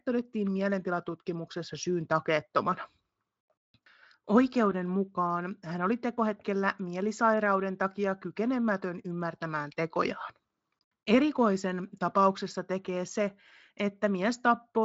todettiin mielentilatutkimuksessa syyn takeettomana. Oikeuden mukaan hän oli tekohetkellä mielisairauden takia kykenemätön ymmärtämään tekojaan. Erikoisen tapauksessa tekee se, että mies tappoi